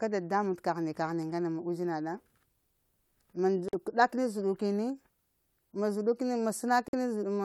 dadamuŋ t’ kaghini, kaghini ŋgana ma uzina ɗa ma ndzuk ma kəɗa kəni zəɗukini, ma zuɗukini ma sən kəni zəɗ